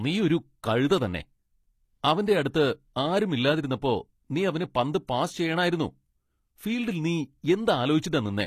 നീ ഒരു കഴുത തന്നെ . അവന്റെ അടുത്ത് ആരും ഇല്ലാതിരുന്നപ്പോ നീ അവന് പന്ത് പാസ് ചെയ്യണായിരുന്നു. ഫീൽഡിൽ നീ എന്ത് അലോചിച്ചിട്ടാ നിന്നേ